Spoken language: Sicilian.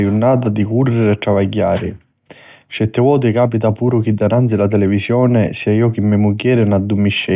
jurnata di cùrriri e travagghiari. Certi voti càpita puru chi davanzi a la televisioni sia iu chi me mugghieri n'addurmiscemu.